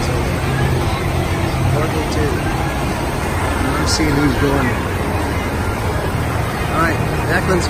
over there. Courtney too. I'm seeing who's going. Declan's